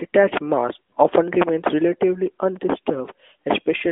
detached mass often remains relatively undisturbed, especially